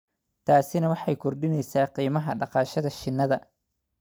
taasina waxay kordhinaysaa qiimaha dhaqashada shinnida